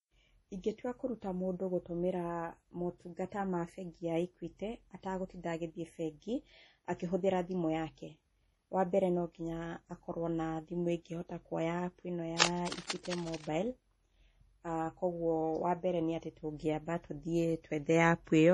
Ingĩtua kũruta mũndũ gũtũmĩra motungata ma bengi ya Equity, atagũtinda agĩthiĩ bengi, akĩhũthĩra thimũ yake, wa mbere no nginya akorwo na thimũ ĩngĩhota kuoya app ĩno ya Equity Mobile. Koguo wa mbere nĩ atĩ tũngĩamba tũthiĩ twethe app ĩyo,